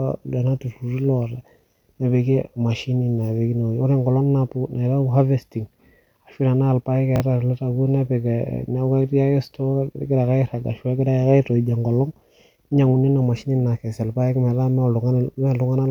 lelo tururu lootae nepiki emashini napiki inewuei, ore enkolong napuo naitayu harvesting ashu tenaa ilpaek eeta loitawuo nepik eeh neeku ketii ake store kegira ake airag, ashu kegirae ake aitoij enkolong ninyang'uni ina mashini nakes ilpaek meeta mee oltung'ani iltung'anak